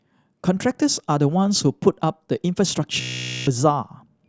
contractors are the ones who put up the infrastructure bazaar